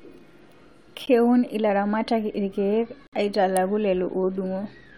Keun ilaramatak irkeek aitalakuu lelo odungo